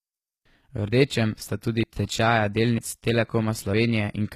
V rdečem sta tudi tečaja delnic Telekoma Slovenije in